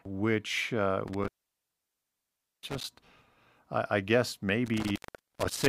which uh, just, I-, I, guess, maybe